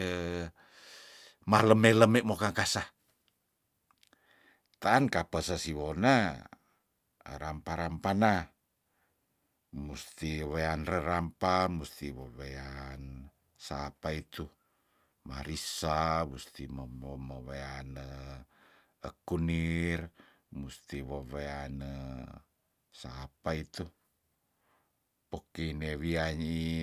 maleme- leme mokang kasah taan kape sesiwone arampa- rampa na musti wean rerampa musti bewean saapa itu marisa musti membo meweane ekunir musti meweane saapa itu poki ne wia nyiih